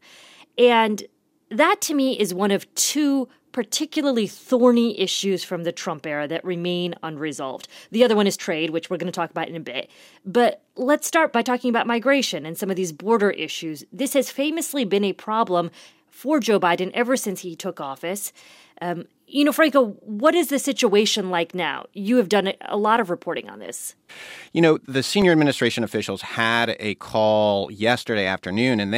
And that to me is one of two particularly thorny issues from the Trump era that remain unresolved. The other one is trade, which we're going to talk about in a bit. But let's start by talking about migration and some of these border issues. This has famously been a problem for Joe Biden ever since he took office. Um, you know, Franco, what is the situation like now? You have done a lot of reporting on this. You know, the senior administration officials had a call yesterday afternoon, and